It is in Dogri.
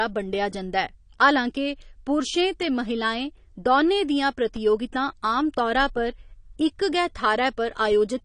बंडेआ जंदा ऐ, हालांके पुरशें ते महिलाएं दौनें दियां प्रतियोगितां आमतौरा पर इक गै थाह्‌‌‌रै पर आयोजत